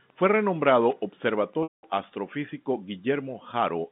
fue renombrado Observatorio Astrofísico Guillermo Haro